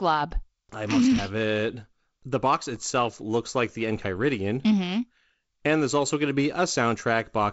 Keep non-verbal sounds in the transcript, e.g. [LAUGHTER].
glob. I must [LAUGHS] have it. The box itself looks like the Enchiridion. Mm-hmm. And there's also going to be a soundtrack box